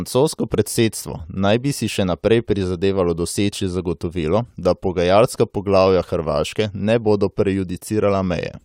Francosko predsedstvo naj bi si še naprej prizadevalo doseči zagotovilo, da pogajalska poglavja Hrvaške ne bodo prejudicirala meje.